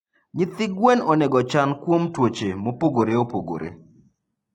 Nyithi gwen onego ochan kuom tuoche mopogore opogore.